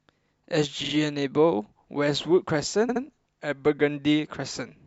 SG Enable Westwood Crescent and Burgundy Crescent